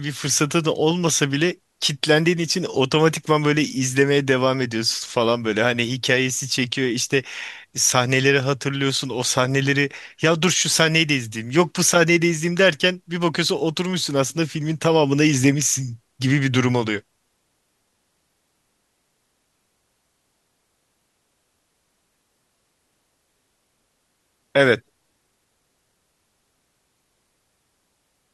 bir fırsatın olmasa bile kitlendiğin için otomatikman böyle izlemeye devam ediyorsun falan böyle. Hani hikayesi çekiyor işte sahneleri hatırlıyorsun o sahneleri ya dur şu sahneyi de izleyeyim yok bu sahneyi de izleyeyim derken bir bakıyorsun oturmuşsun aslında filmin tamamını izlemişsin gibi bir durum oluyor. Evet.